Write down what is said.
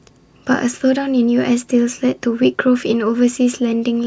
but A slowdown in U S deals led to weak growth in overseas lending